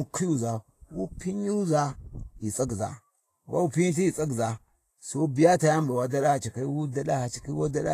wu khiyuʒa wu pinuʒa ghi tsagyiʒa, ba wu piniLthi ghi tsagyiʒa, Sai wa biya sai wa biya ta yani bu wa daɗa hakkakayi wu daɗa haccakhi, wu daɗa